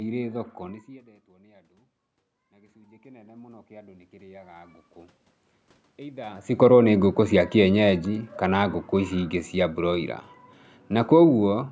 irĩ thoko, nĩ ciendetwo nĩ andũ na gĩcunjĩ kĩnene mũno kĩa andũ nĩ kĩrĩaga ngũkũ. Either cikorwo nĩ ngũkũ cia kienyeji kana ngũkũ ici ingĩ cia broiler. Na kwoguo,